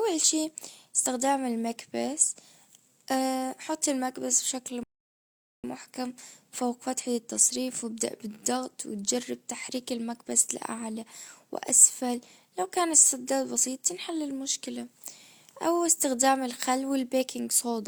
اول شي استخدام المكبس حطي المكبس بشكل محكم فوق فتحة التصريف وابدأ بالضغط وتجرب تحريك المكبس لأعلى واسفل لو كان السداد بسيط تنحل المشكلة او استخدام الخل والبيكنج صودا.